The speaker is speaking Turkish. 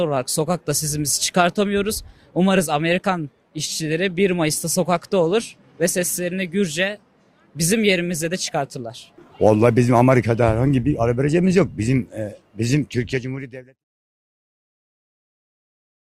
olarak sokakta sesimizi çıkartamıyoruz. Umarız Amerikan işçileri 1 Mayıs'ta sokakta olur ve seslerini Gürce bizim yerimizde de çıkartırlar. Vallahi bizim Amerika'da herhangi bir ara vereceğimiz yok. Bizim e, bizim Türkiye Cumhuriyeti Devleti kimsenin minneti yok.